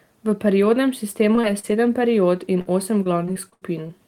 V periodnem sistemu je sedem period in osem glavnih skupin.